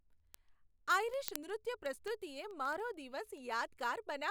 Irish નૃત્ય પ્રસ્તુતિએ મારો દિવસ યાદગાર બનાવી